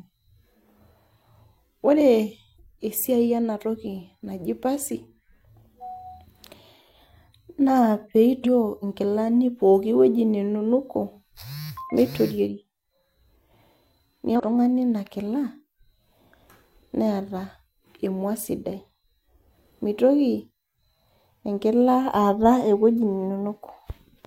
Ore esiai enatoki naji pasi, naa pitorio inkilani pooki weji nenunuko, meitoriori. Neeku oltung'ani inakila, neeta emua sidai. Mitoki enkila aata ewueji nenunuko.